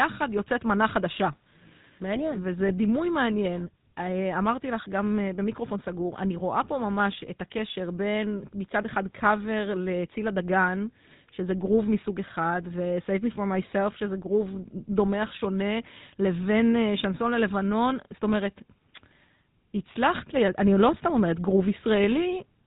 ביחד יוצאת מנה חדשה. מעניין. וזה דימוי מעניין. אה, אמרתי לך גם אה, במיקרופון סגור, אני רואה פה ממש את הקשר בין מצד אחד קאבר לציל הדגן, שזה גרוב מסוג אחד, ו-Save Me For Myself, שזה גרוב דומח שונה, לבין אה, שנסון ללבנון. זאת אומרת, הצלחת, לי... אני לא סתם אומרת, גרוב ישראלי,